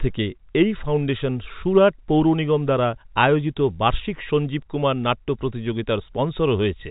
থেকে এই ফাউন্ডেশন সুরাট পৌরনিগম দ্বারা আয়োজিত বার্ষিক সঞ্জীব কুমার নাট্য প্রতিযোগিতার স্পনসরও হয়েছে।